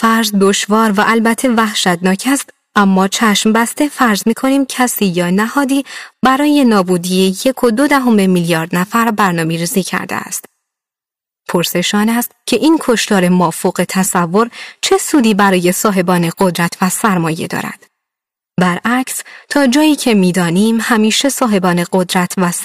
فرض دشوار و البته وحشتناک است اما چشم بسته فرض می کنیم کسی یا نهادی برای نابودی یک و دو دهم میلیارد نفر برنامه ریزی کرده است. پرسشان است که این کشتار مافوق تصور چه سودی برای صاحبان قدرت و سرمایه دارد. برعکس تا جایی که میدانیم همیشه صاحبان قدرت و